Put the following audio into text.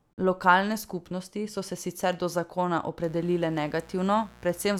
Lokalne skupnosti so se sicer do zakona opredelile negativno, predvsem